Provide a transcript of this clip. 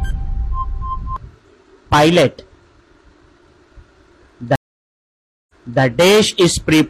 Pilot the dish is